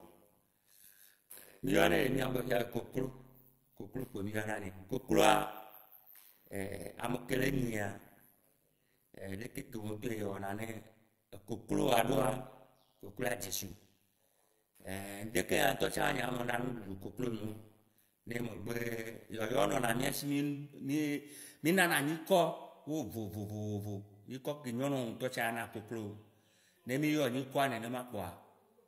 mi yɔ nɛ le miagbɔ fiya be koklo, koklo pko mi yɔ na nɛ. Kokloa ameke le nyia, leke ke ewɔna ne koklo woa ɖoa, kokloa dzesi. dekin ya ŋtɔtsã nyea mena nuɖuɖu koklo nyewo. Ne megbe yɔyɔ nɔna miasi mi mi nana nyikɔ wo vovovovo ŋkɔ ke nyo na woŋtɔ ce ana koklowowo. Ne mi yɔ ŋkɔa nenema koa,